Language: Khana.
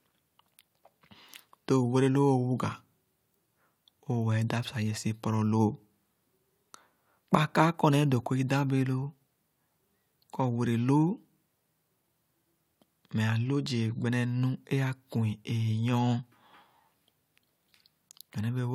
lo ō wereloo ōwnga, ōō wɛɛ dáp sah ye si-pɔrɔ loo. Kpa kaa kɔr neh doo kɔr i-dān bēē loo kɔr wreloo meh ālu zii gbenenu é akwii éé-nyor, nyorne bēē-wo